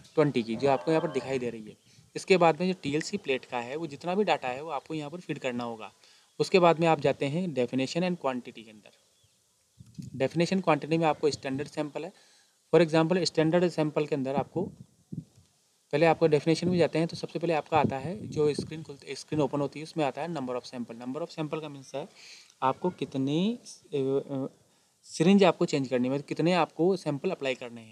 twenty की जो आपको यहाँ पर दिखाई दे रही है इसके बाद में जो टी प्लेट का है वो जितना भी डाटा है वो आपको यहाँ पर फिट करना होगा उसके बाद में आप जाते हैं डेफिनेशन एंड क्वान्टिटी के अंदर डेफिनेशन क्वान्टिटी में आपको स्टैंडर्ड सैंपल है फॉर एग्जाम्पल स्टैंडर्ड सैंपल के अंदर आपको पहले आपको डेफिनेशन में जाते हैं तो सबसे पहले आपका आता है जो स्क्रीन खुलती स्क्रीन ओपन होती है उसमें आता है number of sample number of sample का मीन्स है आपको कितनी सिरिंज आपको चेंज करनी है मतलब कितने आपको सैंपल अप्लाई करने हैं